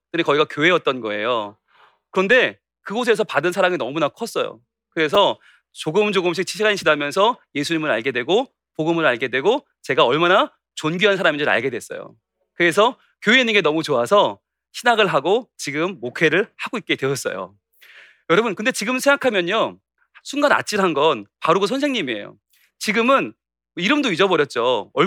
근데 거기가 교회였던 거예요. 그런데 그곳에서 받은 사랑이 너무나 컸어요. 그래서 조금 조금씩 시간이 지나면서 예수님을 알게 되고 복음을 알게 되고 제가 얼마나 존귀한 사람인지를 알게 됐어요. 그래서 교회 있는 게 너무 좋아서 신학을 하고 지금 목회를 하고 있게 되었어요. 여러분, 근데 지금 생각하면요. 순간 아찔한 건 바로 그 선생님이에요. 지금은 이름도 잊어버렸죠.